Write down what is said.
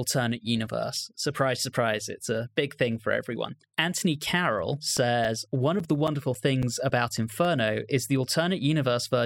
alternate universe. Surprise, surprise. It's a big thing for everyone. Anthony Carroll says One of the wonderful things about Inferno is the alternate universe